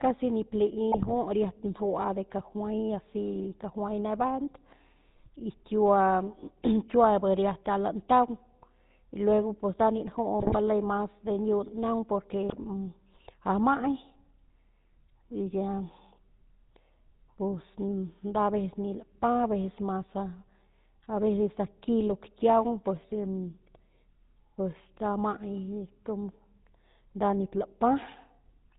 casi nip lai ju ut riat njua de kajuay si kajuay ne bejent y kiua bi riat nda lantaung y luego pues nda ni njuu mas diñio naung porque amay y ya pus aa aveces nip lapa aveces mas a aveces nda kilo pues aa pues nda amay nda nip lapa